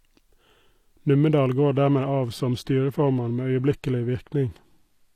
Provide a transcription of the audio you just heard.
Nummedal går dermed av som styreformann med øyeblikkelig virkning.